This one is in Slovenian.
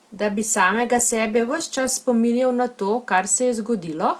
Da bi samega sebe ves čas spominjal na to, kar se je zgodilo?